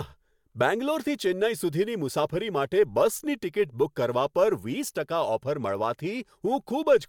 બેંગ્લોરથી ચેન્નઈ સુધીની મુસાફરી માટે બસની ટિકિટ બુક કરવા પર વીસ ટકા ઓફર મળવાથી હું ખૂબ જ